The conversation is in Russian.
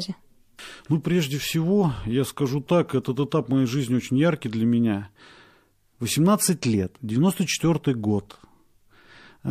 Ну, прежде всего, я скажу так, этот этап моей жизни очень яркий для меня. 18 лет, 94 год –